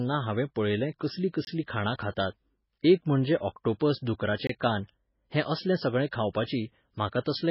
तेन्ना हांवे पळयलें कसलीं कसलीं खाणां खातात, एक म्हणजे ऑक्टोपस दुकराचे कान, हें असलें सगळें खावपाची, म्हाका तसलें